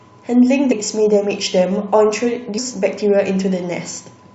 handling the eggs may damage them or introduce bacteria into the nest